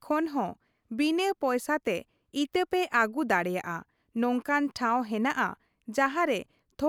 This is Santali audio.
ᱠᱷᱚᱱ ᱦᱚᱸ ᱵᱤᱱᱟᱹ ᱯᱚᱭᱥᱟ ᱛᱮ ᱤᱛᱟᱹ ᱯᱮ ᱟᱹᱜᱩ ᱫᱟᱲᱮᱭᱟᱜᱼᱟ ᱾ ᱱᱚᱝᱠᱟᱱ ᱴᱷᱟᱶ ᱦᱮᱱᱟᱜᱼᱟ ᱡᱟᱸᱦᱟ ᱨᱮ